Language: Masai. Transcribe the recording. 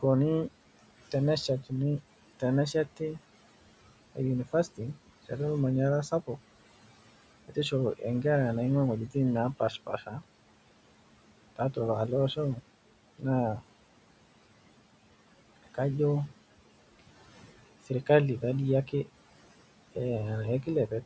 eneikuni tenesheti unifasiti ashet olmanyara sapuk aitushul inkera naingua iwojitun napaasha pasha tiatua ele osho naa kajoo sirkali taadiake ekilepet